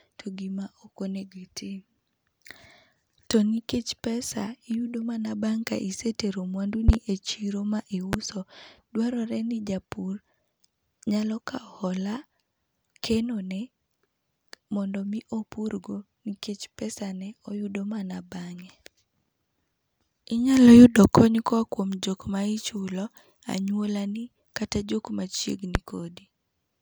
gi gima ok onego itim. To nikech pesa iyudo mana bang ka isetero mwandu ni e chiro ma iuso, dwarore ni japur nyalo kao hola, keno ne mondo mi opur godo nikech pesane oyudo bange. Inyalo yudo kony koa kuom jokma ichulo, anyuola ni kata jokma machiegni kodi